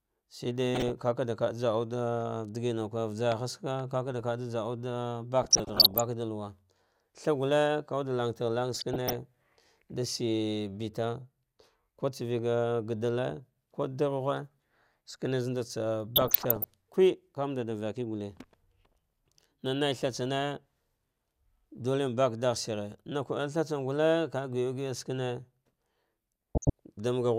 shide ka kajaauɗa digina kwe vajarhatsaka kaka da va jaauda batedaghar baka, tha gulle kawude lang tarɗaghartangha da shiye beta ka tsavega gudulle, vu darghe shukenzemand baka tha kwei kamanda vake gulle na naithatsame gullin baka ɗagh sh shir, na kuiei tha tsan gulle va givaugi ah shikine, daniga